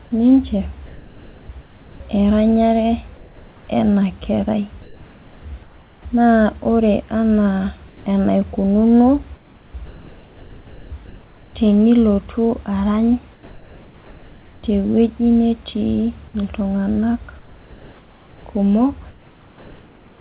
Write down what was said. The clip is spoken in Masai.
ninche eranyare ena kerai naa ore anaa enaikununo tenilotu aranya tewueji netii itung'anak kumok kumok